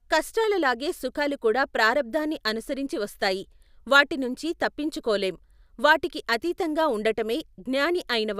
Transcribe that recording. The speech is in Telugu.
కష్టాలలాగె సుఖాలుకూడా ప్రారబ్ధాన్ని అనుసరించి వస్తాయి. వాటినుంచి తప్పించుకోలెం. వాటికి అతీతంగాఉండటమే జ్ఞాని అయినవాడు